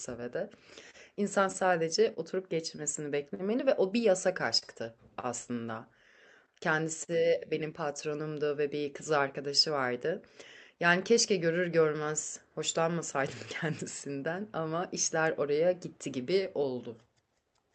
ve de. İnsan sadece oturup geçmesini beklemeli ve o bir yasak aşktı aslında. Kendisi benim patronumdu ve bir kız arkadaşı vardı. Yani keşke görür görmez hoşlanmasaydım kendisinden ama işler oraya gitti gibi oldu.